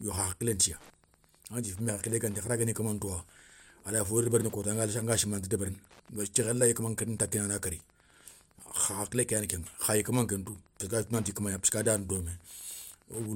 yo kha hakhilén tiya, aŋatou founbé hakhilé gantéye har gui kamman touwa a rawa rini fo débéri kota anga simana anta débérini wathia diékhé layi i kaman ntakini a na kéri, kha hakhilé ké yani kéŋa khayi kamma nke ntou, nké nké ayatou nanti kama gnana parceque adayani dommé, woulé